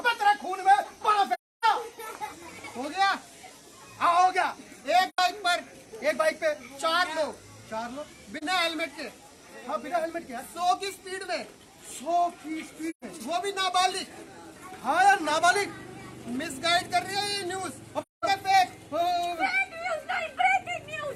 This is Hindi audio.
अबे तेरा खून में बर्फ हो गया हाँ हो गया एक बाइक पर एक बाइक पे चार लोग चार लोग बिना हेलमेट के हाँ बिना हेलमेट के सौ की स्पीड में सौ की स्पीड में वो भी नाबालिग हाँ यार नाबालिग मिस गाइड कर रही है ये न्यूज अबे है फेक